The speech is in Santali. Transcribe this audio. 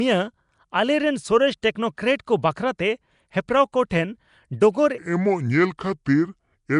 ᱟᱞᱮᱨᱮᱱ ᱥᱚᱨᱮᱥ ᱴᱮᱠᱱᱳᱠᱨᱮᱴ ᱠᱚ ᱵᱟᱠᱷᱨᱟᱛᱮ ᱦᱮᱯᱨᱟᱣ ᱠᱚ ᱴᱷᱮᱱ ᱰᱚᱜᱚᱨ ᱮᱢᱚᱜ ᱧᱮᱞ ᱠᱷᱟᱹᱛᱤᱨ